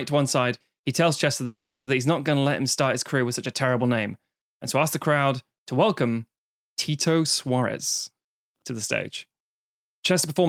to one side, he tells Chester that he's not going to let him start his career with such a terrible name, and so asks the crowd to welcome Tito Suarez to the stage. Chester performs